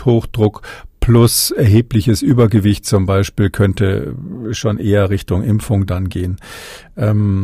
Bluthochdruck plus erhebliches Übergewicht zum Beispiel könnte schon eher Richtung Impfung dann gehen. Ähm,